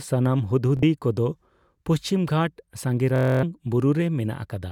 ᱥᱟᱱᱟᱢ ᱦᱩᱫᱦᱩᱫᱤ ᱠᱚᱫᱚ ᱯᱩᱪᱷᱤᱢᱜᱷᱟᱴ ᱥᱟᱸᱜᱮᱨᱟᱛᱟᱝ ᱵᱩᱨᱩ ᱨᱮ ᱢᱮᱱᱟᱜ ᱟᱠᱟᱫᱟ